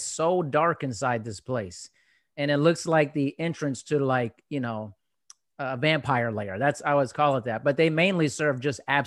so dark inside this place and it looks like the entrance to like you know a vampire layer that's i always call it that but they mainly serve just